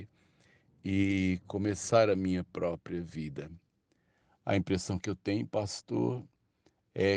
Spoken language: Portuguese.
e começar a minha própria vida. A impressão que eu tenho, pastor, é